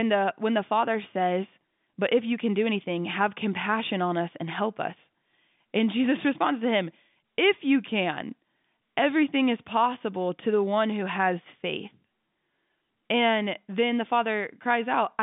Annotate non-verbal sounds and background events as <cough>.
the when the Father says, "But if you can do anything, have compassion on us and help us," and Jesus <laughs> responds to him, "If you can, everything is possible to the one who has faith." And then the father cries out,